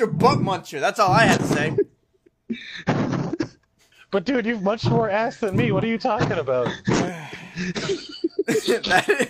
Butt Muncher. That's all I had to say. but dude, you've much more ass than me. What are you talking about?